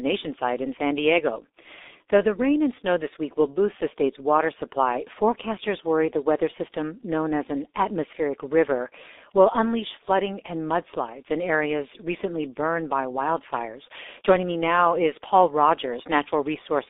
vaccination site in San Diego. Though the rain and snow this week will boost the state's water supply, forecasters worry the weather system, known as an atmospheric river, will unleash flooding and mudslides in areas recently burned by wildfires. Joining me now is Paul Rogers, natural resources